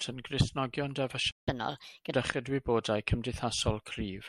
yn Gristnogion defosiynol gyda chydwybodau cymdeithasol cryf.